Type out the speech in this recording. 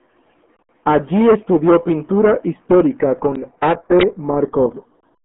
Allí estudió pintura histórica con A. T. Markov.